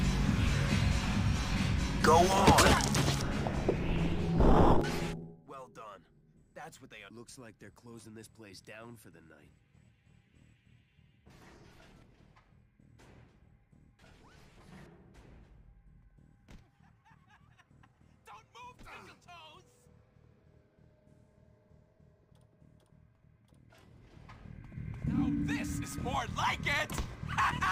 Go on! Well done. That's what they are. Looks like they're closing this place down for the night. Don't move, Tickle Toes! Now this is more like it!